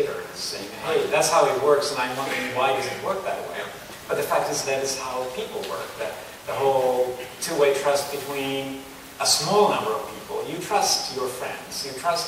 later, saying, hey, that's how it works, and I'm wondering why does it work that way? But the fact is that is how people work, that the whole two-way trust between a small number of people. You trust your friends, you trust